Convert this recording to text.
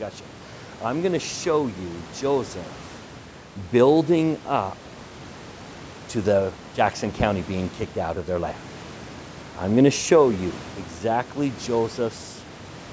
discussion. I'm going to show you Joseph building up to the Jackson County being kicked out of their land. I'm going to show you exactly Joseph's